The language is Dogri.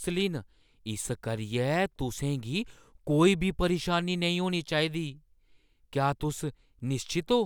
असली न इस करियै तुसें गी कोई बी परेशानी नेईं होना चाहिदी। क्या तुस निश्चत ओ?